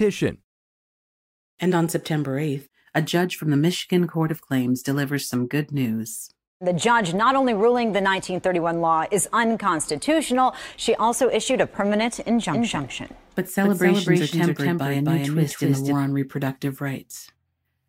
petition. And on September 8th, a judge from the Michigan Court of Claims delivers some good news. The judge not only ruling the 1931 law is unconstitutional, she also issued a permanent injunction. But celebrations are tempered by a new twist in the war on reproductive rights.